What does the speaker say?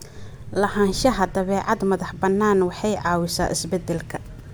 Lahaanshaha dabeecad madax-bannaan waxay caawisaa isbeddelka.